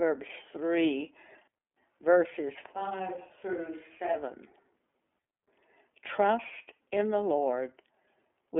Proverbs 3, verses 5 through 7. Trust in the Lord